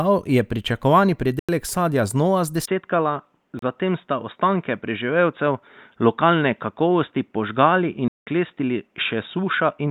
je pričakovani pridelek sadja znova zdesetkala, zatem sta ostanke preživelcev lokalne kakovosti požgali in oklestili še suša in